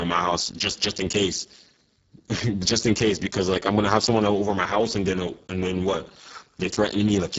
in my house just just in case, just in case because like I'm gonna have someone over my house and then and then what they threaten me like